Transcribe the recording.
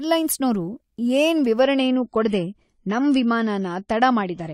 ಏರ್ಲೈನ್ಸೋರು ಏನ್ ವಿವರಣೆನೂ ಕೊಡ್ದೇ ನಮ್ ವಿಮಾನನ ತಡ ಮಾಡಿದಾರೆ.